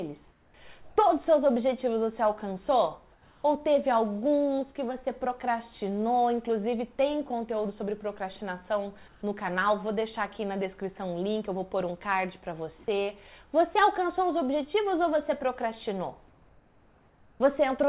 eles? Todos os seus objetivos você alcançou? Ou teve alguns que você procrastinou? Inclusive, tem conteúdo sobre procrastinação no canal. Vou deixar aqui na descrição um link, eu vou pôr um card para você. Você alcançou os objetivos ou você procrastinou? Você entrou